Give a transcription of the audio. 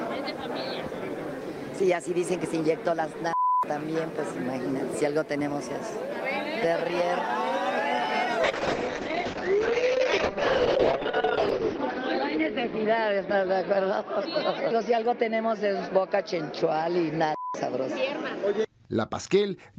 Es de familia. Sí, así dicen que se inyectó las n también, pues imagínate, si algo tenemos es terrier. necesidad de acuerdo. si algo tenemos es boca chenchual y nada sabroso. La Pasquel